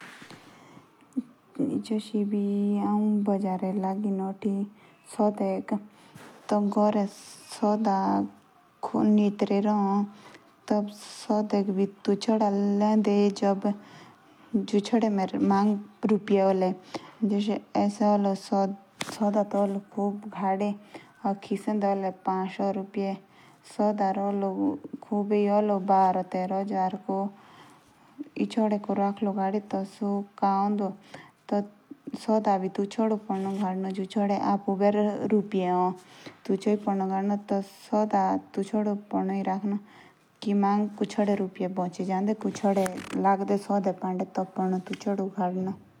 जस एबि औ कोई बाजारे री नोटी। या घरे सदा रो नितरी। या त औ तेशो गद दी समन। जिचदे मु बेर पैसे होल। टिचडो ही औ सामने गाड़ दा।